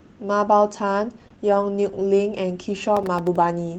Mah Bow Tan Yong Nyuk Lin and Kishore Mahbubani